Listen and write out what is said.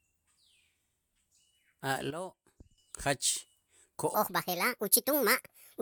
a'lo' jach ko'oj b'aje'laj, uchitun ma',